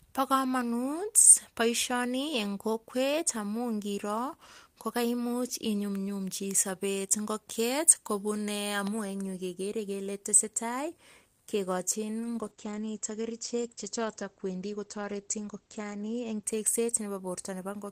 Bo kamanut boisioni eng kokwet amu ngiro, ko kaimuch inyumnyumchi sobet ngokiet kobun, amu eng yu agere kele tesetai kegochin ngokianitok kerichek che chotok kowendi kotoreti ngokiani eng teskset nebo borto nebo